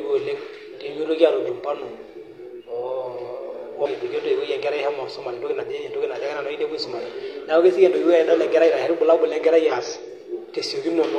oleng peemitoki atum malumbano ajo shomo isumare entoki naje entoki naje ake nanu ayieu nepuoi aisumare, neeku keyieu sii ninye entoiwuoi ashu ilbulabul lengerai neas tesiokinoto